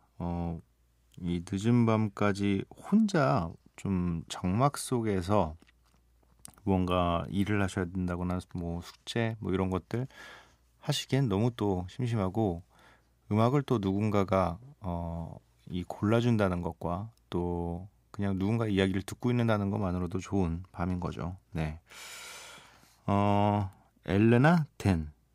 어, 이 늦은 밤까지 혼자 좀 정막 속에서 뭔가 일을 하셔야 된다거나 뭐 숙제 뭐 이런 것들 하시기엔 너무 또 심심하고 음악을 또 누군가가 어, 이 골라준다는 것과 또 그냥 누군가 이야기를 듣고 있는다는 것만으로도 좋은 밤인 거죠. 네. 어, 엘레나 텐